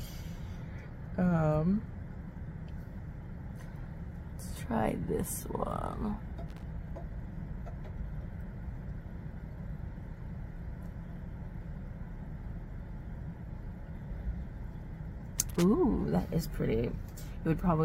um, let's try this one. Ooh, that is pretty. It would probably